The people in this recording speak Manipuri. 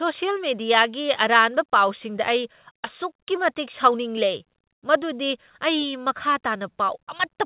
ꯁꯣꯁ꯭ꯌꯦꯜ ꯃꯤꯗꯤꯌꯥꯒꯤ ꯑꯔꯥꯟꯕ ꯄꯥꯎꯁꯤꯡꯗ ꯑꯩ ꯑꯁꯨꯛꯀꯤ ꯃꯇꯤꯛ ꯁꯥꯎꯅꯤꯡꯂꯦ ꯃꯗꯨꯗꯤ ꯑꯩ ꯃꯈꯥ ꯇꯥꯅ ꯄꯥꯎ ꯑꯃꯠꯇ